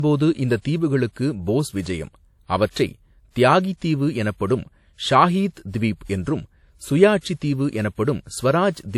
போது இந்த தீவுகளுக்கு போஸ் விஜயம் அவற்றை தியாகி தீவு எனப்படும் ஷாஹீத் த்வீப் என்றும் சுயாட்சி தீவு எனப்படும் ஸ்வராஜ்